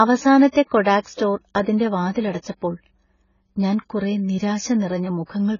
അവസാനത്തെ Kodak store അതിന്‍റെ വാതിലടച്ചപ്പോൾ ഞാൻ കുറെ നിരാശ നിറഞ്ഞ മുഖങ്ങൾ